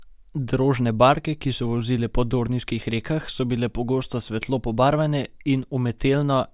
Drožne barke, ki so vozile po dornijskih rekah, so bile pogosto svetlo pobarvane in umetelno